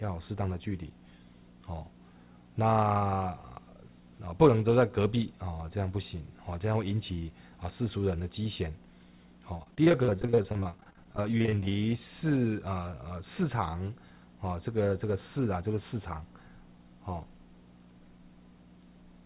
要有适当的距离，哦，那啊不能都在隔壁啊，这样不行，哦，这样会引起啊世俗人的机嫌，哦，第二个这个什么呃，远离市啊呃市场，啊这个这个市啊这个市场，哦。